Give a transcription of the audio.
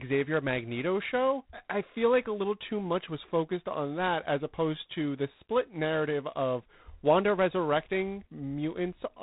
Xavier Magneto show. I feel like a little too much was focused on that as opposed to the split narrative of Wanda resurrecting mutants